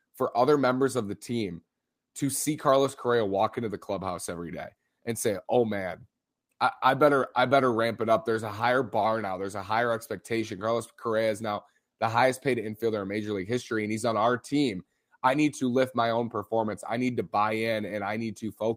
for other members of the team to see Carlos Correa walk into the clubhouse every day and say, "Oh man, I, I, better I better ramp it up." There's a higher bar now. There's a higher expectation. Carlos Correa is now the highest paid infielder in Major League history, and he's on our team. I need to lift my own performance. I need to buy in, and I need to